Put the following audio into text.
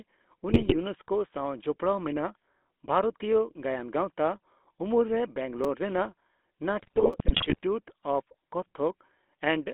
ᱩᱱᱤ ᱤᱭᱩᱱᱮᱥᱠᱳ ᱥᱟᱣ ᱡᱚᱯᱲᱟᱣ ᱢᱮᱱᱟᱜ ᱵᱷᱟᱨᱚᱛᱤᱭᱚ ᱜᱟᱭᱟᱱ ᱜᱟᱣᱛᱟ ᱩᱢᱩᱞᱨᱮ ᱵᱮᱝᱜᱟᱞᱳᱨ ᱨᱮᱱᱟᱜ Natya institute of Kathak and